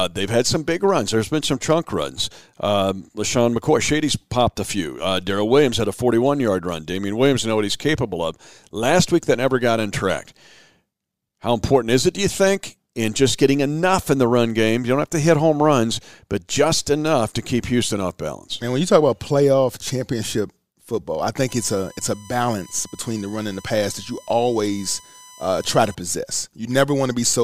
they've had some big runs. There's been some trunk runs. Um, LeSean McCoy, Shady's popped a few. Uh, Darrel Williams had a 41 yard run. Damien Williams, you know what he's capable of. Last week, that never got in track. How important is it, do you think, in just getting enough in the run game? You don't have to hit home runs, but just enough to keep Houston off balance. And when you talk about playoff championship football, I think it's a it's a balance between the run and the pass that you always uh, try to possess. You never want to be so